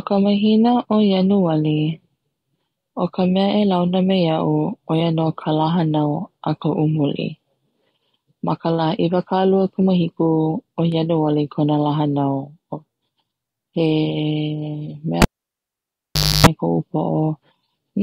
ka mahina 'o Ianuali o ka mea e launa me ia'u 'o ia no ka la hanau a ko'u muli ma ka la iwakaluakumahiku o Ianuali kona la hanau he mea mai ko'u po'o